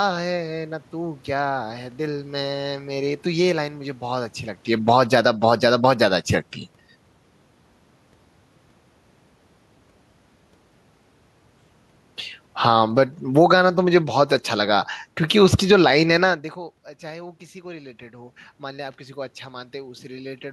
है ना तू क्या है दिल में मेरे तो ये लाइन मुझे बहुत अच्छी लगती है बहुत ज्यादा बहुत ज्यादा बहुत ज्यादा अच्छी लगती है हाँ बट वो गाना तो मुझे बहुत अच्छा लगा क्योंकि उसकी जो लाइन है ना देखो चाहे वो किसी को रिलेटेड हो मान ले आप किसी को अच्छा मानते हो उस रिलेटेड